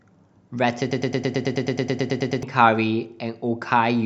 Ratatouille Curry and Okayu